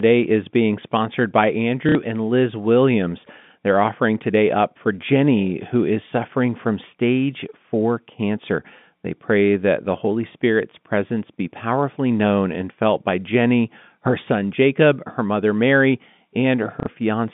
today is being sponsored by Andrew and Liz Williams. They're offering today up for Jenni, who is suffering from stage four cancer. They pray that the Holy Spirit's presence be powerfully known and felt by Jenni, her son Jacob, her mother Mary, and her fiance